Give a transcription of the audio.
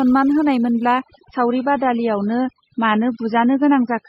सनमान होनाय मोनब्ला सावरि बादालियावनो मानो बुजानो गोनां जाखो